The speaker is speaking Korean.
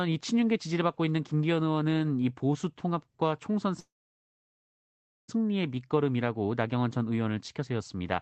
이 친윤계 지지를 받고 있는 김기현 의원은 이 보수 통합과 총선 승리의 밑거름이라고 나경원 전 의원을 치켜세웠습니다.